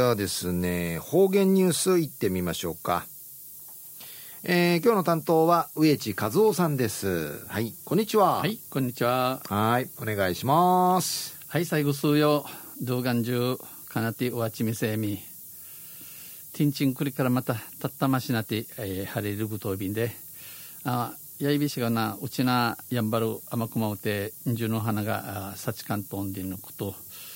ゃあですね方言ニュースいってみましょうか、えー、今日の担当は植地和夫さんですはいこんにちははいこんにちははいお願いしますはい最後数曜動画中かなておわちみせみティンチンクリからまたたったましなて、えー、晴れるぐとびんであやいびしがなうちなやんばる甘くまうてんじゅの花があ、さちかんとんでんのこと